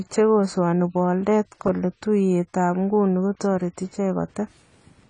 che kosoani boldet kole tuiyet ab nguno kotareti ichek kotet